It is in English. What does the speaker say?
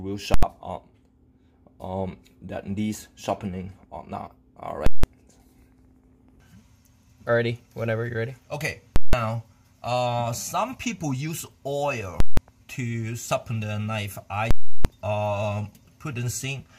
real sharp or um that needs sharpening or not all right Already, whenever you're ready. Okay, now, uh, some people use oil to sharpen the knife. I uh, put in sink,